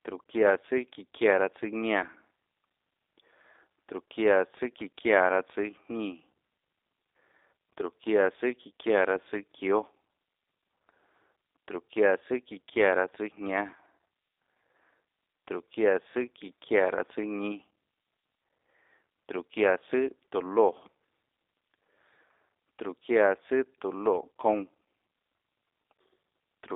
tróhå çiáã tsùâ çíã çiáã raâ tsùâ ñánã, tróhå çiáã tsùâ çíã çiáã raâ tsùâ jñínã, tróhå çiáã tsùâ çíã çiáã raâ tsùâ çióâ, tróhå çiáã tsùâ çíã çiáã raâ tsùâjñánâ, tróhå çiáã tsùâ çíã çiáã raâ tsùâ ñínâ, tróhå çiáã tsùà tóhå loè, tróhå çiáã tsùâ tóå loè kounã, tróhå